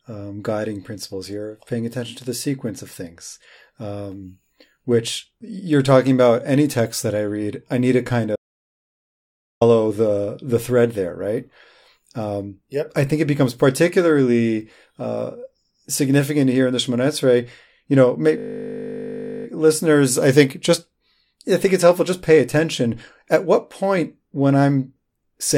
um, guiding principles here, paying attention to the sequence of things, um, which you're talking about any text that I read, I need to kind follow the the thread there, right? Um, yep. I think it becomes particularly uh, significant here in the Shemona Esrei. You know, listeners, I think just I think it's helpful just pay attention. At what point when I'm saying